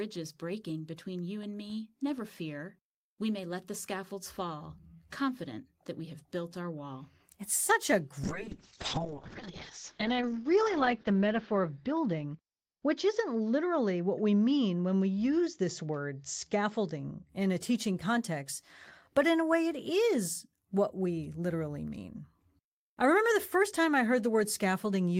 bridges breaking between you and me, never fear. We may let the scaffolds fall, confident that we have built our wall. It's such a great poem. It really is. And I really like the metaphor of building, which isn't literally what we mean when we use this word scaffolding in a teaching context, but in a way it is what we literally mean. I remember the first time I heard the word scaffolding